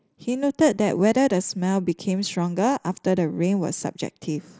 he noted that whether the smell became stronger after the rain was subjective